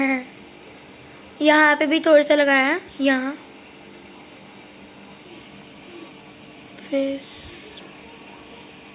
यहाँ पे भी थोड़ा सा लगाया यहाँ फेस